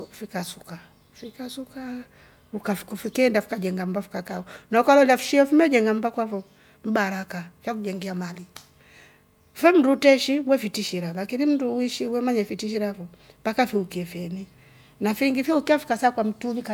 fikasuka, fikasukaa fikeenda fikajenga mmba fikaa kaaafo na ukalolya fishe fimejenga mmba kwafo ni baraka fyakujengia mali. Femndu utreeshi we fitishira lakini mmndu uishi we manaya fitishira fo mpaka fiukye feni na fiingi fyeukya fika saakwa mtri ulikaribu